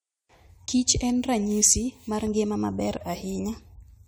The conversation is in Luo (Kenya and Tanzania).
kich en ranyisi mar ngima maber ahinya.